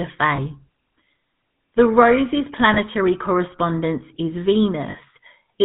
the Fae. The rose's planetary correspondence is Venus,